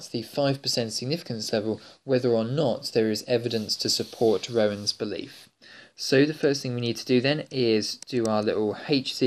the 5% significance level whether or not there is evidence to support Rowan's belief. So the first thing we need to do then is do our little h0,